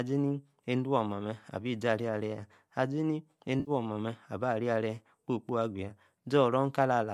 azi-ni, edewor-maah, amem, abi, zeney-aria-yarey, yah, azini-edewo-maah amem, aba arig-arey, kpo-kpo, agu. yah zoro, nka-la-awor,